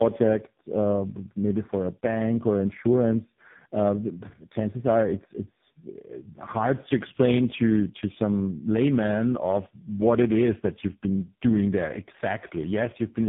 project, uh, maybe for a bank or insurance, uh, chances are it's it's uh, hard to explain to to some layman of what it is that you've been doing there exactly. Yes, you've been